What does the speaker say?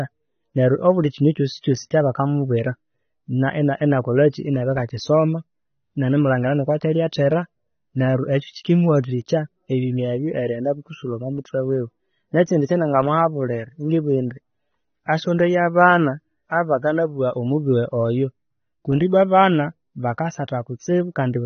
neryo obuli kinywa kyosokyosi ekya bakamubwira ina inabyakaklolaki, akakisoma inianimulangira ngoko kya lythera neryo ekyo kikimuwathikya ebinywa ebyo erighenda bikingira omwamuthwe wiwe. Nekindi ekya nangamuhabulira, ingendi bugha indi asondaye abana abakanabugha omubughe oyo kundi ibwa abana bakasatha kutsibu kandi bakabugha